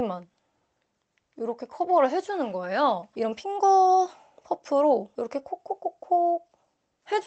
이렇게 커버를 해주는 거예요. 이런 핑거 퍼프로 이렇게 콕콕콕콕